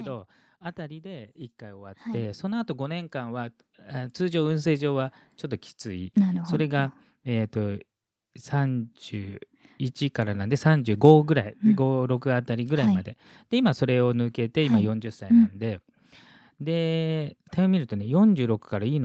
ど、うん、あたりで1回終わって、その後5年間は通常運勢上はちょっときついそれが、えーと、と30 1からなんで35ぐらい、うん、56あたりぐらいまで、はい、で今それを抜けて今40歳なんで、はいでタイム見るとね46からいい